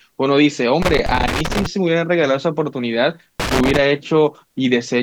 uno dice, hombre, a mí sí se me hubiera regalado esa oportunidad, yo hubiera hecho y deshecho